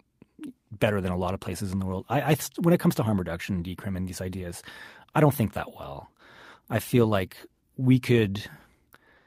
better than a lot of places in the world. I, I when it comes to harm reduction decrim and these ideas, I don't think that well. I feel like we could